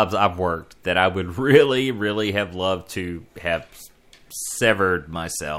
i've worked that i would really really have loved to have severed myself